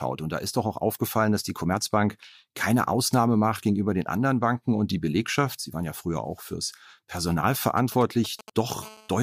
Und da ist doch auch aufgefallen, dass die Commerzbank keine Ausnahme macht gegenüber den anderen Banken und die Belegschaft, sie waren ja früher auch fürs Personal verantwortlich, doch